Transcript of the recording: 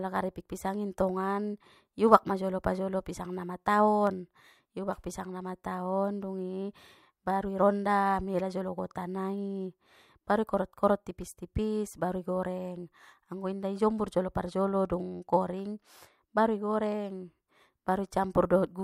pala karipik pisang i tongan, iubak majolo parjolo pisang namataon, iubak pisang namataon dungi, baru irondam iela jolo gota nai, baru i korot korot tipis tipis bar igoreng, anggo inda ijombur jolo parjolo dung koring, baru i goreng, baru icampur dohot